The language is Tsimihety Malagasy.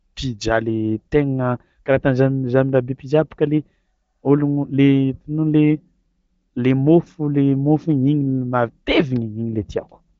pizza le tegna kara ataonzany rabe pizza baka le olo noho ny le môfo le môfo matevigny igny le tiako.